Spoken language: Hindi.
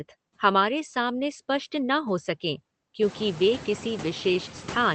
अर्थ हमारे सामने स्पष्ट न हो सकें क्योंकि वे किसी विशेष स्थान